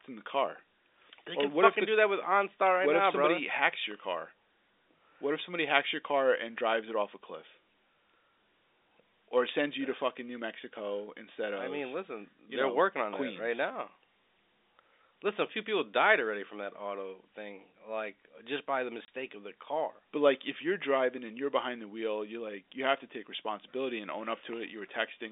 in the car they or can what fucking if the, do that with OnStar right what now, if somebody hacks your car what if somebody hacks your car and drives it off a cliff or sends you to fucking New Mexico instead of I mean listen they're know, working on Queens. that right now Listen, a few people died already from that auto thing, like just by the mistake of the car. But like, if you're driving and you're behind the wheel, you like you have to take responsibility and own up to it. You were texting